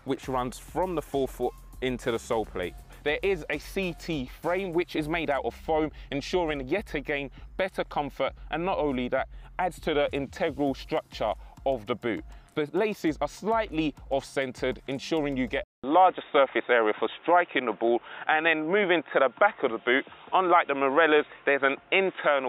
which runs from the forefoot into the sole plate there is a CT frame which is made out of foam, ensuring yet again better comfort and not only that, adds to the integral structure of the boot. The laces are slightly off-centered, ensuring you get a larger surface area for striking the ball. And then moving to the back of the boot, unlike the Morelias, there's an internal